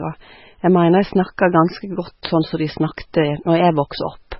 Og jeg mener jeg snakker ganske godt sånn som de snakket når jeg vokste opp.